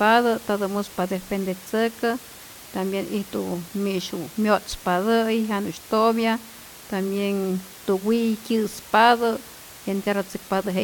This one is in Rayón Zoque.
ntatä muspa defendetzäkä, tambien ijtu mi'su myo'tzpatä'i janu'sy topya, tambien tuwi' kyä'spatä entierratzäkpatä je